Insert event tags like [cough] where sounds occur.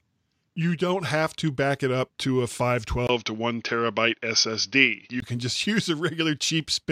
You don't have to back it up to a 512 to 1 terabyte SSD. You can just [laughs] use a regular cheap spindle